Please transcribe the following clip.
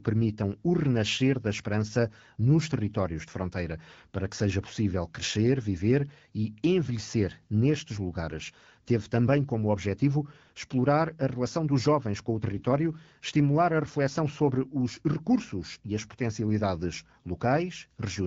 permitam o renascer da esperança nos territórios de fronteira, para que seja possível crescer, viver e envelhecer nestes lugares. Teve também como objetivo explorar a relação dos jovens com o território, estimular a reflexão sobre os recursos e as potencialidades locais,